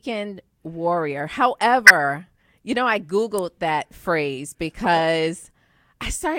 weekend warrior. However, you know, I Googled that phrase because I started